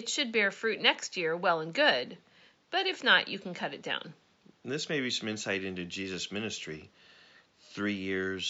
should bear fruit next year, well and good. But if not, you can cut it down. This may be some insight into Jesus' ministry three years